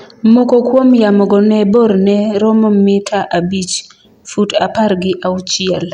Moko kuom yamogo ne borne romo mita abich (fut apar gi auchiel).